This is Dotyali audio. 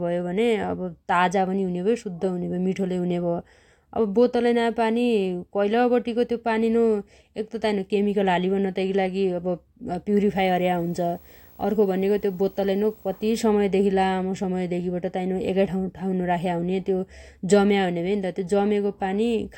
भ्यो भने ताजा पनि हुनेभयो शुद्द पनि हुनेभ्यो मिठो लै हुने भ। अब बोतलैना पानी कैल बटिगो त्यो पानीनो एक त ताइनो केमिकल हालिबन तैगी लागि अब प्युरीफाइ अर्या हुनोछ । अर्खो भनेगो तै बोत्तलैनो कति समयदेखी लामो समयदेखिबाट ताइनो एगाइठाउनो राख्या हुन्या । त्यो जम्या हुन्या भयैन्त । त्यो जमेगो पानी